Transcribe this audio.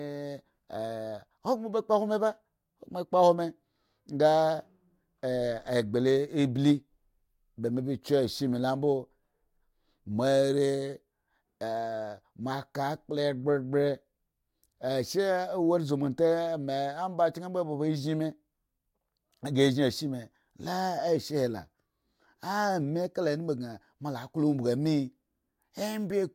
eh ah ahogbren ba ba kpohd me ba hogbren kpohwo me nga eh egb loebli ba me ba kyu ashe me lo mbo moar moa ka ekpla gbengbe ashe uwar zumuta me amba chki mbo ba ba azhin me ghre ya zhin zshe me ah ashe he la ah ame kala anum kan moa la kloumbugu me ebye